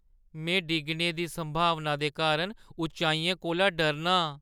में डिग्गने दी संभावना दे कारण उचाइयें कोला डरना आं।